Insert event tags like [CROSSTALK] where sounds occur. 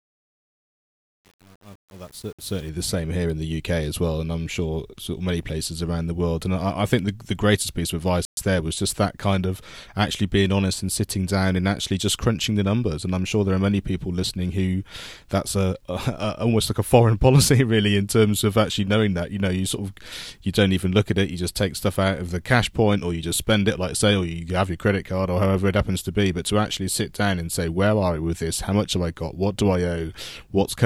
relied on. Yeah, and I, I, oh, that's certainly the same here in the UK as well, and I'm sure sort of many places around the world. And I, I, think the, the greatest piece of advice there was just that kind of actually being honest and sitting down and actually just crunching the numbers. And I'm sure there are many people listening who that's a, a, a almost like a foreign [LAUGHS] policy really in terms of actually knowing that. You know, you sort of you don't even look at it. You just take stuff out of the cash point, or you just spend it, like say, or you have your credit card, or however it happens to be. But to actually sit down and say, where are we with this? How much have I got? What do I owe? What's